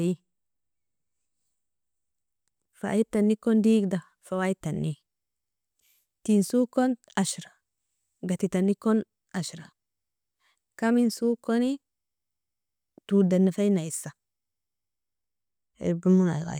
nafie, faidtanikon digda fawaidtani, teinkon ashra gatitanikon ashra, camin swokoni todan nafinaisa erbomoni